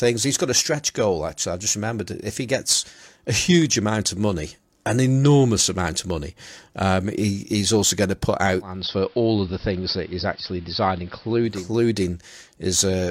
things. He's got a stretch goal. Actually, I just remembered if he gets a huge amount of money, an enormous amount of money, um, he, he's also going to put out plans for all of the things that he's actually designed, including his uh,